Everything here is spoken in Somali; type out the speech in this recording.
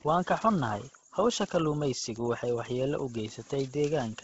Waan ka xunahay, hawsha kalluumaysigu waxay waxyeelo u gaysatay deegaanka.